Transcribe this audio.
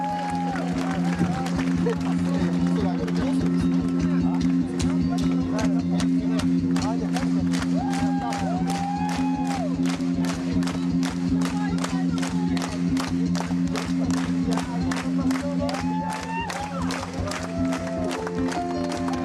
Thank you.